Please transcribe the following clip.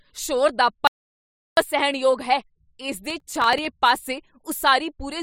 ਸ਼ੋਰ ਦਾ ਅਸਹਿਣਯੋਗ ਹੈ, ਇਸਦੇ ਚਾਰੇ ਪਾਸੇ ਉਸਾਰੀ ਪੂਰੇ